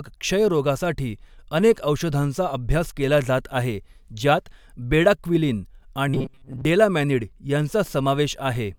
क्षयरोगासाठी अनेक औषधांचा अभ्यास केला जात आहे, ज्यात बेडाक्विलीन आणि डेलामॅनिड यांचा समावेश आहे.